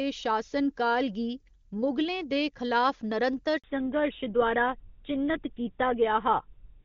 दे शासनकाल गी मुगलें दे खलाफ नरंतर संघर्श द्वारा चि'न्नत कीता गेआ हा।